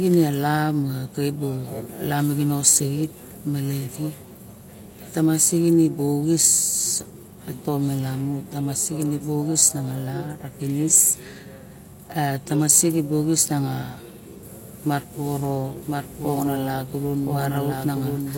mala na xisone male di madibo buoxis ma to malamu ka tamasik kaine osaxit di masixin madi ma to malamu ma tamasik bu xis kara kinis a tamasik dibu xis maroxon no lagunon bu araut